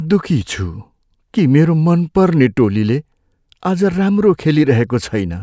दुखी छु कि मेरो मनपर्ने टोलीले आज राम्रो खेलिरहेको छैन।